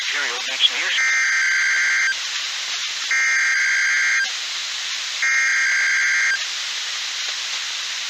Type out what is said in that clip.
Imperial near...